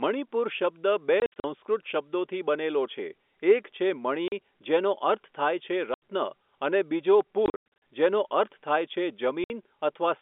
મણિપુર શબ્દ બે સંસ્કૃત શબ્દોથી બનેલો છે, એક છે મણિ જેનો અર્થ થાય છે રત્ન અને બીજો પુર, જેનો અર્થ થાય છે જમીન અથવા